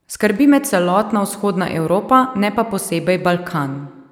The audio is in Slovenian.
Skrbi me celotna vzhodna Evropa, ne pa posebej Balkan.